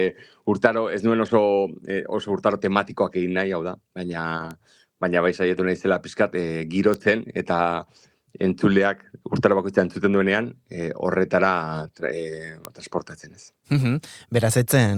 e, urtaro, ez nuen oso, e, oso urtaro tematikoak egin nahi, hau da, baina, baina bai saietu nahi zela, bizkat, e, girotzen, eta entzuleak urtara bakoitza entzuten duenean eh, horretara e, transportatzen ez. Beraz etzen